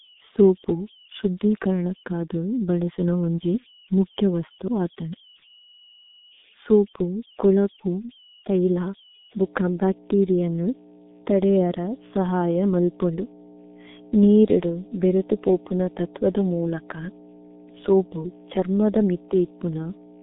സോപു ശുദ്ധികരണക്കാദു ബണസന ഒംജി മുക്യ വസ്തു ആതനു। സോപു കുളകു തൈലാ ബുക്ക ബാക്ടിരിയന്നു തഡെയാര സഹായ മല്പുംഡു। നീരിഡു ബിരെത്തു പോപുന തത്വദ മൂലക സോപു ചര്മദ മിത്തെയിപ്പുന